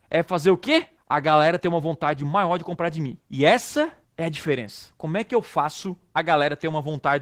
É fazer o quê? A galera ter uma vontade maior de comprar de mim. E essa é a diferença. Como é que eu faço a galera ter uma vontade